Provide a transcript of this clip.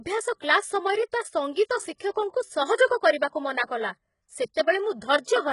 ଅଭ୍ୟାସ କ୍ଲାସ୍ ସମୟରେ ତା' ସଙ୍ଗୀତ ଶିକ୍ଷକଙ୍କୁ ସହଯୋଗ କରିବାକୁ ମନା କଲା, ସେତେବେଳେ ମୁଁ ଧୈର୍ଯ୍ୟ